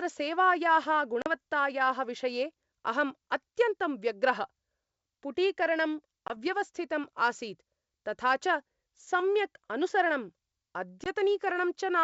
सेवायाः गुणवत्तायाः विषये अहं अत्यन्तं व्यग्रः। पुटीकरणम् अव्यवस्थितम् आसीत्, तथा च सम्यक् अनुसरणं अद्यतनीकरणं च